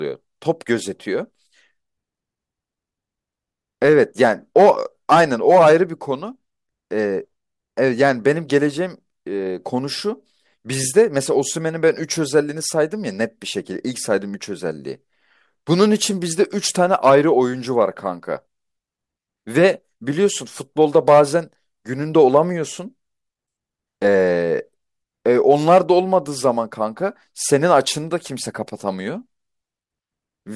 top gözetiyor. Evet yani o aynen o ayrı bir konu. E, evet, yani benim geleceğim e, konu şu. Bizde mesela Osimhen'in ben 3 özelliğini saydım ya net bir şekilde. İlk saydım 3 özelliği. Bunun için bizde 3 tane ayrı oyuncu var kanka. Ve biliyorsun futbolda bazen gününde olamıyorsun. Ee, e, onlar da olmadığı zaman kanka senin açını da kimse kapatamıyor.